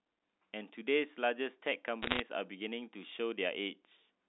and today's largest tech companies are beginning to show their age